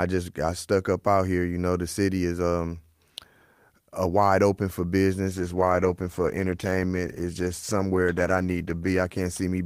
I just got stuck up out here. You know, the city is um, a wide open for business. It's wide open for entertainment. It's just somewhere that I need to be. I can't see me